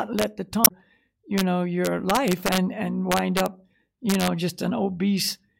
let the tongue you know, your life and and wind up, you know, just an obese,